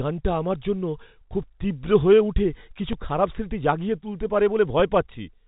গানটা আমার জন্য খুব তীব্র হয়ে উঠে কিছু খারাপ স্মৃতি জাগিয়ে তুলতে পারে বলে ভয় পাচ্ছি।